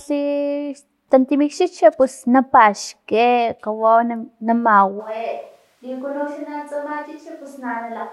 tantimi xchichi pus na paxki kawaw nam- na mawi liuku naxa chichi pus na